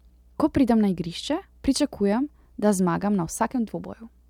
Ko pridem na igrišče, pričakujem, da zmagam na vsakem dvoboju.